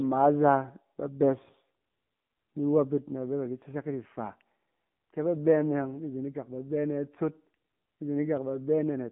ama za, ba bɛs ni wɔp yit ba bɛ ba ki tsɛsɛk yit ifà. Ke ba bɛ me yɔng, ni zen ikak ba bɛ na atsót, ni zen ikak ba bɛ na na